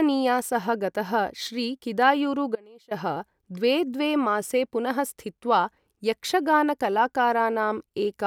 सह गतः श्री किदायुरु गणेशः द्वे द्वे मासे पुनः स्थित्वा यक्षगानकलाकारानाम् एकां